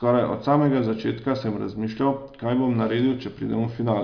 Skoraj od samega začetka, sem razmišljal, kaj bom naredil, če pridem v finale.